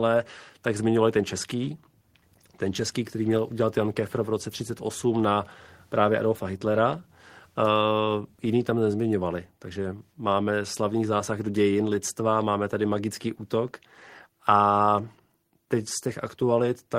tak zmiňovali ten český, ten český, který měl udělat Jan Kefr v roce 1938 na právě Adolfa Hitlera. Uh, jiný tam nezmiňovali. Takže máme slavný zásah do dějin lidstva, máme tady magický útok a teď z těch aktualit, tak